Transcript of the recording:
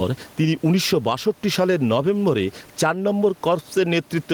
তিনি উনিশশো বাষট্টি সালের নভেম্বরে চার নম্বর কর্পসের নেতৃত্ব